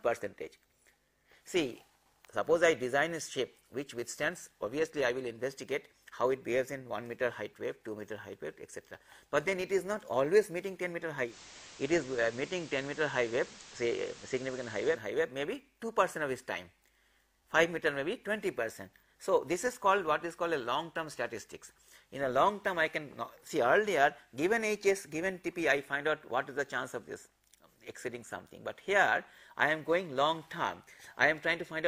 percentage. See Suppose I design a shape which withstands, obviously I will investigate how it behaves in 1 meter height wave, 2 meter height wave, etc. But then it is not always meeting 10 meter high wave. It is uh, meeting 10 meter high wave, say uh, significant high wave, maybe 2 percent of its time, 5 meter maybe 20 percent. So, this is called what is called a long term statistics. In a long term, I can see earlier given HS, given TP, I find out what is the chance of this exceeding something. But here, I am going long term. I am trying to find